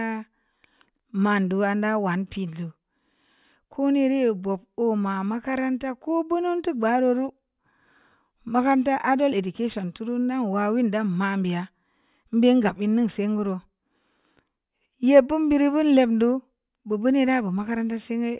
maŋ du'a də wan pii do ko nireu boo ma makaranta ku bunu tu bə arorə makaranta adult education turu nun wa win də man mbi'a mbe gəp nnen sengeureu nyebo mbireu lemdo bubu nnen rə bu makaranta sengə